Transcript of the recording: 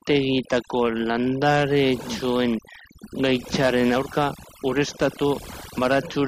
Hazitegietako landaretxoen gaitzaren aurka, ureztatu